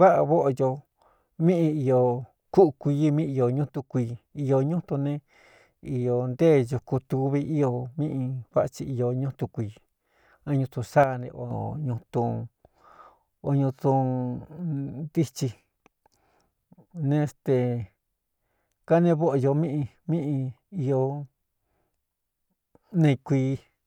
váꞌa vóꞌo īo míꞌi iō kúꞌu kuii míꞌi iō ñu tún kui iō ñu tun ne iō ntée ñuku tuvi ío míꞌi váꞌa ti īō ñú tun kui ɨn ñu tun sá ne o ñutu o ñuudu ntíchi ne tē kaneé vóꞌo ño míꞌi míꞌi īō ne kuii.